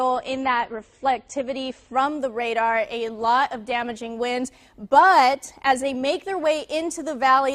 in that reflectivity from the radar, a lot of damaging winds. But as they make their way into the valley,